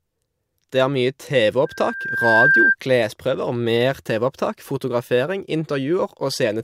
Det er mye tv-opptak, radio, klesprøver, mer tv-opptak, fotografering, intervjuer og